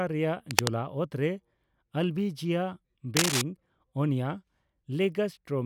ᱨᱮᱭᱟᱜ ᱡᱚᱞᱟᱚᱛᱨᱮ ᱟᱞᱵᱤᱡᱤᱭᱟ, ᱵᱮᱨᱤᱝᱳᱱᱤᱭᱟ ᱞᱮᱜᱟᱨᱥᱴᱨᱳᱢᱤᱭᱟ